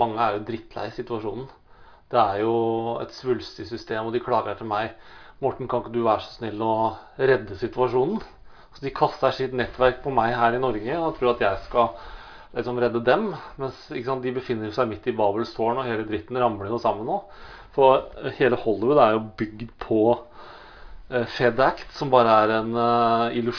Mange er jo drittlei situasjonen. Det er jo et svulstig system, og de klager til meg. 'Morten, kan ikke du være så snill å redde situasjonen?' Så de kaster sitt nettverk på meg her i Norge og tror at jeg skal liksom redde dem. Mens sant, de befinner seg midt i Babels tårn, og hele dritten ramler jo sammen nå. For hele Hollywood er jo bygd på eh, Fed Act, som bare er en eh,